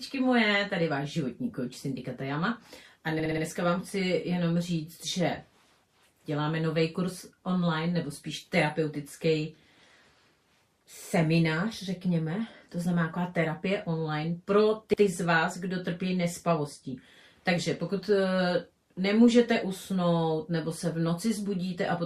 moje, tady váš životní coach Cindy Katayama a dneska vám chci jenom říct, že děláme nový kurz online, nebo spíš terapeutický seminář, řekněme, to znamená jako terapie online pro ty z vás, kdo trpí nespavostí. Takže pokud eh, nemůžete usnout, nebo se v noci zbudíte a